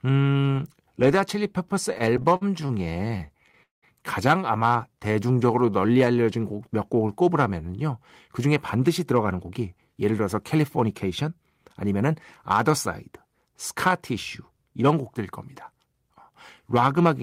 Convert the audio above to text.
음, 레드 핫 칠리 페퍼스 앨범 중에 가장 아마 대중적으로 널리 알려진 곡 몇 곡을 꼽으라면요그 중에 반드시 들어가는 곡이 예를 들어서 캘리포니케이션 아니면은 아더사이드, 스카티슈 이런 곡들일 겁니다. 어, 락 음악이긴